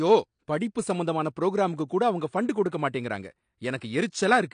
படிப்பு சம்பந்தமான புரோகிராமுக்கு கூட அவங்க ஃபண்டு கொடுக்க மாட்டேங்கறாங்க, எனக்கு எரிச்சலா இருக்கு.